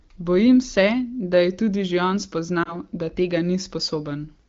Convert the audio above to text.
Bojim se, da je tudi že on spoznal, da tega ni sposoben.